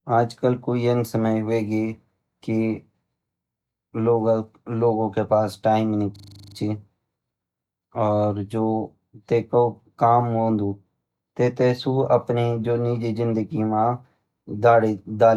आजकल कु यन समय होएगी कि लोगों के पास टाइम नी छ और जु तै को काम होंदु तै थैं सु अपणी जु निजी जिन्दगी मा ढाली